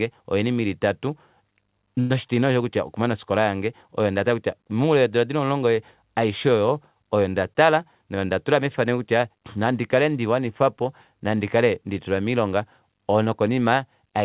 oyo oinima ili itatu noshitine oshosho kutya okumana ofikola yange oyo ndatala kutya moule weedula dilongo omulongo aishe oyo oyo ndatala noyo ndatula mefaneko kutya nandi kale ndeiwanifapo nandikale ndeitula moilonga nokonima